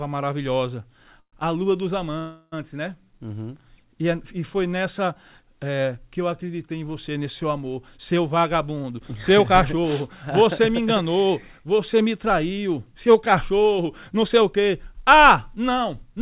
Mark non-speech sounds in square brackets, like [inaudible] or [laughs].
maravilhosa. A lua dos amantes, né? Uhum. E, é, e foi nessa é, que eu acreditei em você, nesse seu amor, seu vagabundo, seu cachorro, [laughs] você me enganou, você me traiu, seu cachorro, não sei o quê. Ah, não,